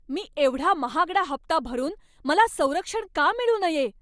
मी एवढा महागडा हप्ता भरून मला संरक्षण का मिळू नये?